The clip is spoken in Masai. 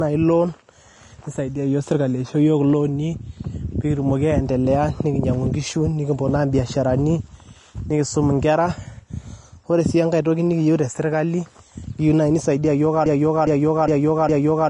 loan neisaidia yiok sirkali aisho loan pee kitumoki aendelea nikinyiang'u enkishu, nikiponaa ebiasharani nikiisum Enkera, ore sii Enkae toki nikiyiu tesirkali akiiyiu naayi neisaidia iyiok adumu